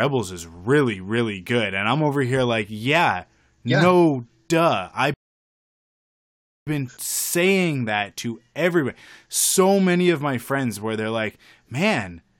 Rebels is really, really good. And I'm over here like, yeah, yeah. no duh. I've been saying that to everybody. So many of my friends where they're like, man,